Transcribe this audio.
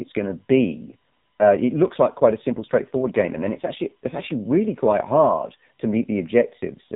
it's going to be. Uh, it looks like quite a simple, straightforward game, and then it's actually it's actually really quite hard to meet the objectives